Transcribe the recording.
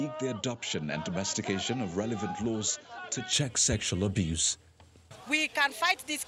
the adoption and domestication of relevant laws to check sexual abuse. We can fight this